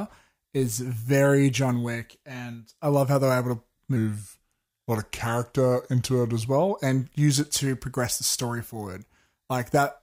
is very John Wick, and I love how they're able to move a lot of character into it as well and use it to progress the story forward. Like that